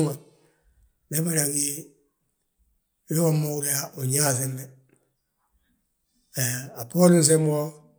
be fana gí wii wom ma húri yaa win ñaa sembe. He a boorin sembu wo,